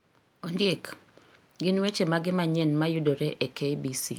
Ondiek gin weche mage manyien mayudore e k. b. c.